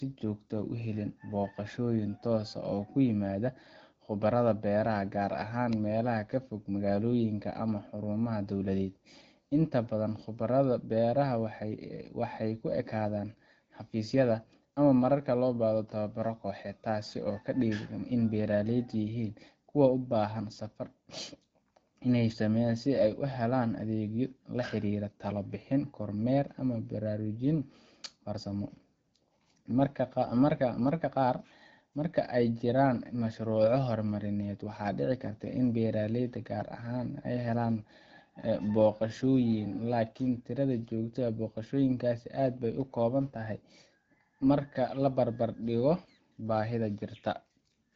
si jogta ax uhelin boqashooyin tos oo kuimada qubarada beeraha gaar ahaan meelaha kafog magaaloyinka ama xurumaha downloaded. Inta badan qubarada beeraha wexey kuekadaa xafiisyada ama mararka loo bahdo toobarada qoohed taasi oo kadigan in beeraleyd yihin kuwa ubaahan safar in ey sameyaan si ey uhelaan adeegyo la xiriira talo bixin, korneer ama baraarujin farsamo. Marka qaar marka ey jiraan mashuruco hormarineed wexey dici karta in beraaleyda gaar axaan ey helaan boqashooyin lkn tirada jogta ax boqashooyinkasi add bey ukoobantahy marka labarbardigo baahida jirta.